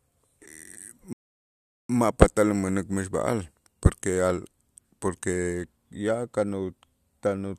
ma' patal umänäk mixb'a'al, porque porque ya ka' tan